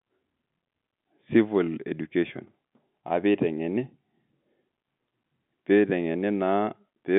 civil education uh pee eitengeni naa peyie